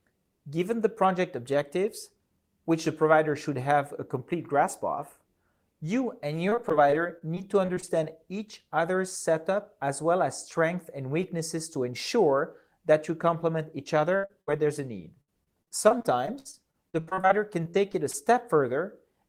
Given the project objectives, which the provider should have a complete grasp of, you and your provider need to understand each other's setup as well as strengths and weaknesses to ensure that you complement each other where there's a need. Sometimes the provider can take it a step further